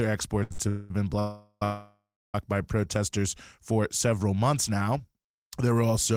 exports have been blocked by protesters for several months now. There were also